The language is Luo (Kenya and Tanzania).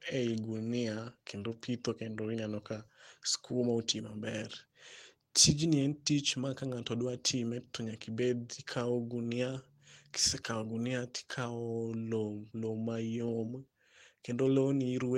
ei gunia kendo opitho ineno ka sikuma oti maber. Tijni en tich ma kang'ato dwa time to nyaka ibed nikawo ogunia kisekawo gunia to ikawo lowo mayom kendo lowoni iruwe